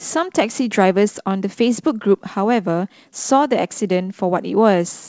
some taxi drivers on the Facebook group however saw the accident for what it was